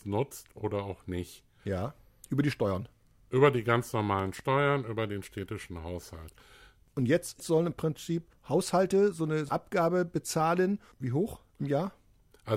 nutzt oder auch nicht. Ja, über die Steuern. Über die ganz normalen Steuern, über den städtischen Haushalt. Und jetzt sollen im Prinzip Haushalte so eine Abgabe bezahlen. Wie hoch im Jahr?